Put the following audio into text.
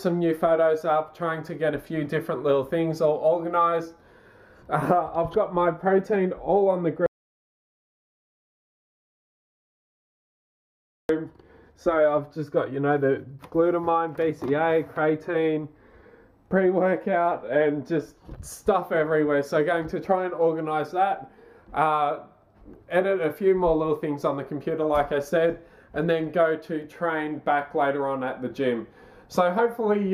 some new photos up, trying to get a few different little things all organized. Uh, I've got my protein all on the ground room. So I've just got, you know, the glutamine, BCA, creatine, pre workout and just stuff everywhere. So, going to try and organize that, uh, edit a few more little things on the computer, like I said, and then go to train back later on at the gym. So, hopefully,